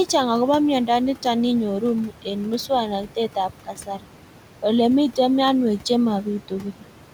chechang' akopo miondo nitok inyoru eng' muswog'natet ab kasari ole mito mianwek che mapitu kila